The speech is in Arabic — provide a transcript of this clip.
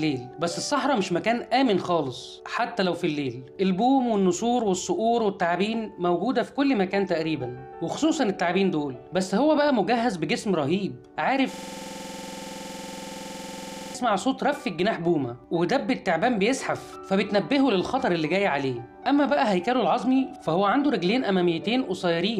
بالليل بس الصحراء مش مكان امن خالص حتى لو في الليل البوم والنسور والصقور والتعابين موجوده في كل مكان تقريبا وخصوصا التعابين دول بس هو بقى مجهز بجسم رهيب عارف تسمع صوت رف الجناح بومة ودب التعبان بيزحف فبتنبهه للخطر اللي جاي عليه أما بقى هيكله العظمي فهو عنده رجلين أماميتين قصيرين